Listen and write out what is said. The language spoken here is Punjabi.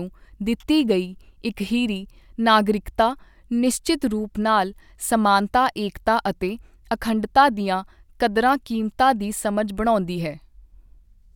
ਦਿੱਤੀ ਗਈ ਇਕਹਿਰੀ ਨਾਗਰਿਕਤਾ ਨਿਸ਼ਚਤ ਰੂਪ ਨਾਲ ਸਮਾਨਤਾ ਏਕਤਾ ਅਤੇ ਅਖੰਡਤਾ ਦੀਆਂ ਕਦਰਾਂ ਕੀਮਤਾਂ ਦੀ ਸਮਝ ਬਣਾਉਂਦੀ ਹੈ।